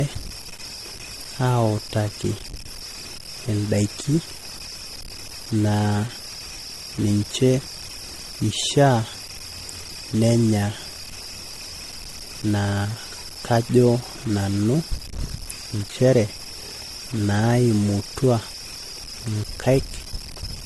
autaki indaiki naa ninche ishaa nenya naa kajo nanu nchere naimutua nkaik